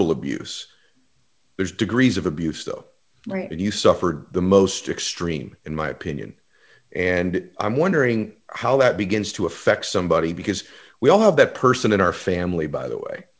abuse. There's degrees of abuse, though. Right. And you suffered the most extreme, in my opinion. And I'm wondering how that begins to affect somebody because we all have that person in our family, by the way,